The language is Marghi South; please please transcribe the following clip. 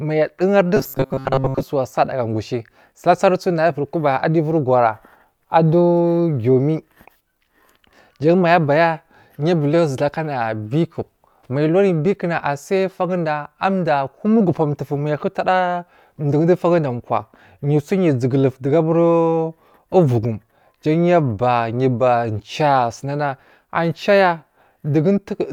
maya duhai duwu sukuku ha, abankuku suwa asori da gushi sahurisu naya uviri kuba atuwu viri gora adowu giyimiyi jan maya abaya y aba uliya zunakana biku mai aluriyi bikuna a sai faguda amda gomu gowo puwutuwufu maiya a hudun du faguda kwa yusu yu zuguluf dugu aburi ufugum jan ya aba yuba ja a suna na a caya dugu